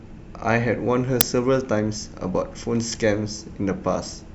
I had warned her several times about phone scams in the past